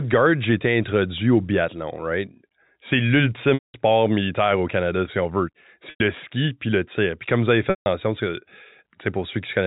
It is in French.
footguard, j'ai été introduit au biathlon, right? C'est l'ultime sport militaire au Canada, si on veut. C'est le ski puis le tir. Puis comme vous avez fait mention, pour ceux qui ne se connaissent